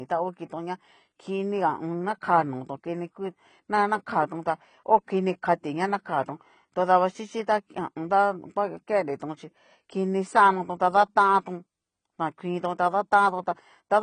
tá ngo kito ña kiniga naka notón niniku nanakatón tá okini kati ña nakatón, to davaxhichi ta ha a an ngua kenriton xhi kinixanotón datantón na kuintón ta datantón ta